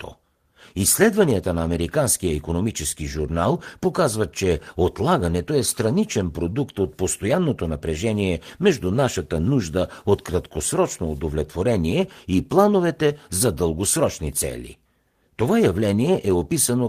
Изследванията на Американския економически журнал показват, че отлагането е страничен продукт от постоянното напрежение между нашата нужда от краткосрочно удовлетворение и плановете за дългосрочни цели. Това явление е описано